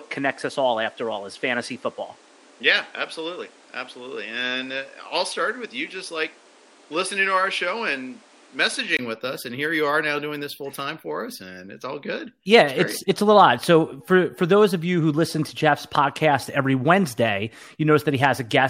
connects us all. After all, is fantasy football. Yeah, absolutely, absolutely, and uh, all started with you just like listening to our show and messaging with us and here you are now doing this full time for us and it's all good yeah it's it's, it's a little odd so for for those of you who listen to jeff's podcast every wednesday you notice that he has a guest